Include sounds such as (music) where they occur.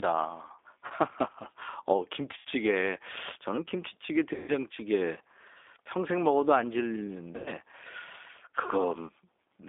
합니다. (laughs) 어, 김치찌개. 저는 김치찌개, 된장찌개 평생 먹어도 안 질리는데, 그거,